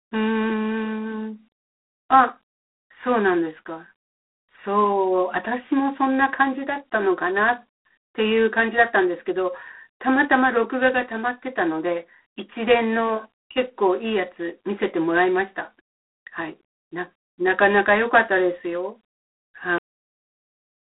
うーん。あ、そうなんですか。そう、私もそんな感じだったのかなっていう感じだったんですけど、たまたま録画が溜まってたので、一連の結構いいやつ見せてもらいました。はい。な、なかなか良かったですよ。は